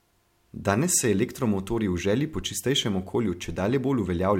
Danes se elektromotorji v želji po čistejšem okolju čedalje bolj uveljavljajo.